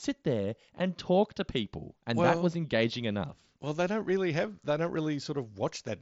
sit there and talk to people and well, that was engaging enough. Well, they don't really have they don't really sort of watch that